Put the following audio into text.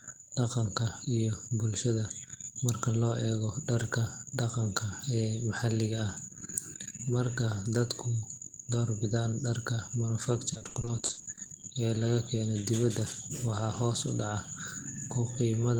dhaqanka, iyo bulshada marka loo eego dharka dhaqanka ee maxalliga ah. Marka dadku door bidaan dharka manufactured clothes ee laga keeno dibadda, waxaa hoos u dhac ku yimaada